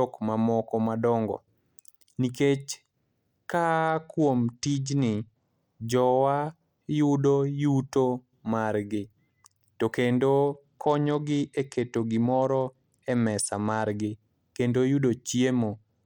jok ma moko madongo. Nikech kaa kuom tijni, jowa yudo yuto margi. To kendo konyo gi e keto gimoro e mesa margi. Kendo yudo chiemo.